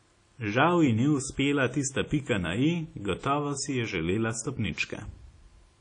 Žal ji ni uspela tista pika na i, gotovo si je želela stopničke.